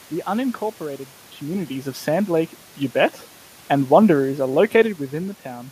The unincorporated communities of Sand Lake, Ubet, and Wanderoos are located within the town.